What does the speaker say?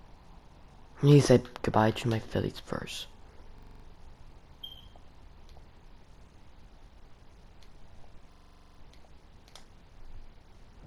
He said goodbye to my Phillies first.